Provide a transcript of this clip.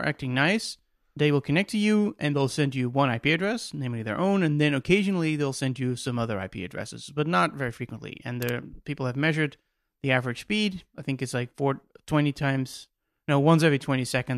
acting nice they will connect to you and they'll send you one IP address, namely their own, and then occasionally they'll send you some other IP addresses, but not very frequently. And the people have measured the average speed. I think it's like four, 20 times, no, once every 20 seconds